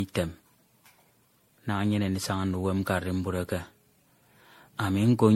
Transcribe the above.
etem ami nkonyuñ